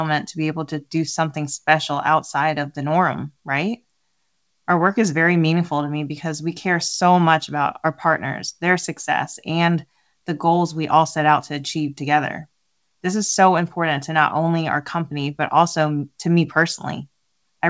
fulfillment to be able to do something special outside of the norm, right? Our work is very meaningful to me because we care so much about our partners, their success, and the goals we all set out to achieve together. This is so important to not only our company, but also to me personally. I